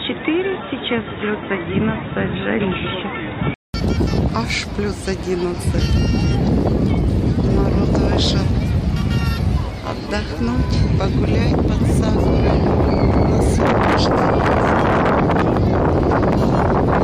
4, сейчас плюс 11, жарище аж плюс 11. Народ вышел отдохнуть, погулять под сакурой на солнышке.